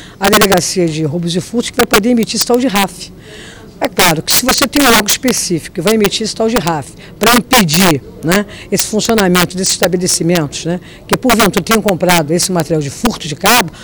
a Delegacia de Roubos e Furtos que vai poder emitir esse tal de RAF. É claro que se você tem um órgão específico que vai emitir esse tal de RAF para impedir né, esse funcionamento desses estabelecimentos, né, que porventura tenham comprado esse material de furto de cabo,